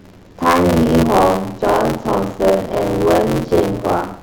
Tan Yee Hong John Thomson and Wen Jinhua